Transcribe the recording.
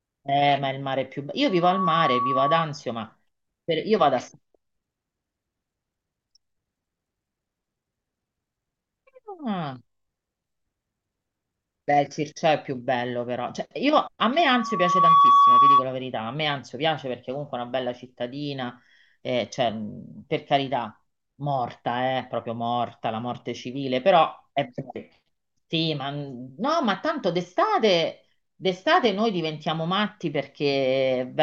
Eh, ma il mare è più bello. Io vivo al mare, vivo ad Anzio, ma per- io vado a... Ah, Beh, il Circeo è più bello però. Cioè, io, a me Anzio piace tantissimo, ti dico la verità. A me Anzio piace perché comunque è una bella cittadina, eh, cioè, mh, per carità, morta, eh, proprio morta, la morte civile, però è... Sì, ma no, ma tanto d'estate, d'estate noi diventiamo matti perché